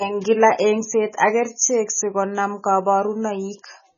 Eng' kila eng'seet ak kercheek sikonaam kaborunoik